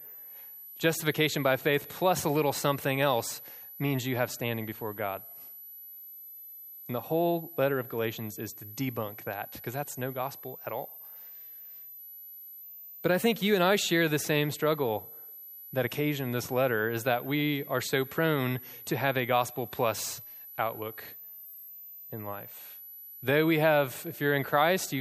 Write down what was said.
Justification by faith plus a little something else means you have standing before God. And the whole letter of Galatians is to debunk that, because that's no gospel at all. But I think you and I share the same struggle that occasioned this letter is that we are so prone to have a gospel plus outlook in life. Though we have, if you're in Christ,